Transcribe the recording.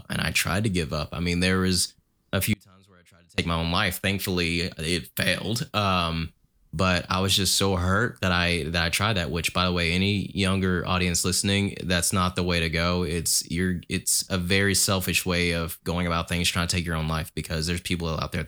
And I tried to give up. I mean, there was a few take my own life. Thankfully, it failed. Um, but I was just so hurt that I that I tried that. Which, by the way, any younger audience listening, that's not the way to go. It's you're it's a very selfish way of going about things, trying to take your own life because there's people out there that